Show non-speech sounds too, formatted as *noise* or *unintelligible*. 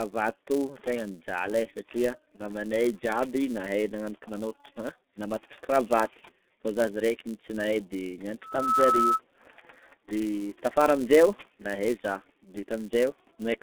kravato tegna nijaly e, satria namanay jiaby nahay nagnano ka- nanao *unintelligible* namatotra kravaty fa zah zah araiky no tsy nahay de nianatra tamin'jareo de tafara am'jay ô nahay za tam'jay o nahay